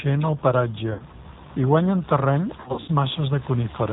al paratge, i guanyen terreny a les masses de coníferes.